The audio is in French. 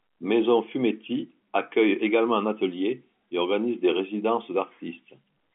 Maison Fumetti accueille également un atelier, et organise des résidences d'artistes.